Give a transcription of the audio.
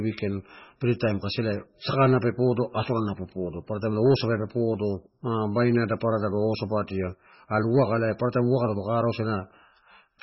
weekend freetime kasi elai sakan epa podo, atoran pe poda paparataim osapa pe podo ma baina papara dapa osapadia. Aru uwaka ela paparataim uwaka taupe aka arausia